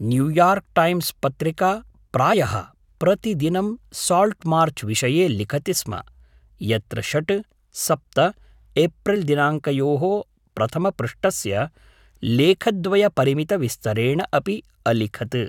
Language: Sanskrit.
न्यूयार्क् टैम्स् पत्रिका प्रायः प्रतिदिनं साल्ट्मार्चविषये लिखति स्म, यत्र षड्, सप्त एप्रिल्दिनाङ्कयोः प्रथमपृष्ठस्य लेखद्वयपरिमितविस्तरेण अपि अलिखत्।